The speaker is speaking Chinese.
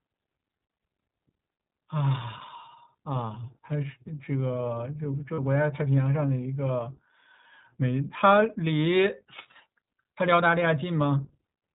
啊啊，它是这个这这国家是太平洋上的一个美，它离 它离澳大利亚近吗？